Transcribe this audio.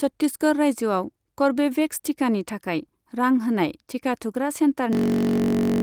छट्टिशगड़ रायजोआव कर्वेभेक्स थिखानि थाखाय रां होनाय थिखा थुग्रा सेन्टारनि